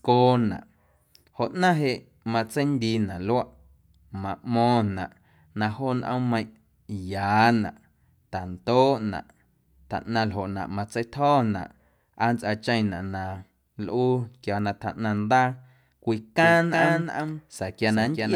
tscoonaꞌ joꞌ ꞌnaⁿ jeꞌ matseindiinaꞌ luaꞌ maꞌmo̱ⁿnaꞌ na joo nꞌoommeiⁿꞌ yaanaꞌ, tandoꞌnaꞌ tjaꞌnaⁿ ljoꞌnaꞌ matseitjo̱naꞌ aa nntsꞌaacheⁿnaꞌ na nlꞌuu quia na tjaꞌnaⁿ ndaa cwicaaⁿ nꞌoom sa̱a̱ quia na nntꞌiaꞌ